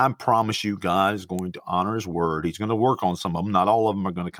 promise you, God is going to honor His word. He's going to work on some of them. Not all of them are going to